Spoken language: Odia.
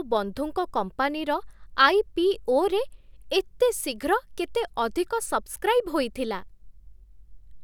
ବନ୍ଧୁଙ୍କ କମ୍ପାନୀର ଆଇ.ପି.ଓ.ରେ ଏତେ ଶୀଘ୍ର କେତେ ଅଧିକ ସବ୍‌ସ୍କ୍ରା‌ଇବ୍ ହୋଇଥିଲା।